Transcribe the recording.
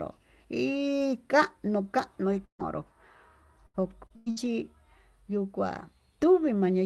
nii kanuu kanuu konró njó vichí yuu kuá tumi'i maña'a